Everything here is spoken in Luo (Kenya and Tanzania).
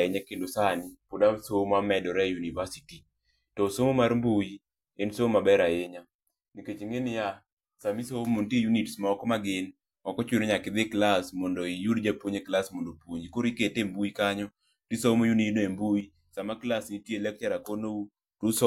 ahinya kendo sani pod asomo amedora e university to somo mar mbui en somo maber ahinya nikech inge niya, sama isomo nitie units moko magin ok ochuno ni nyaka idhi klas mondo iyud japuonj e klas mondo opuonji, koro ikete e mbui kanyo tisomo unit no e mbui. Sama klas nitie lecturer konou tusomo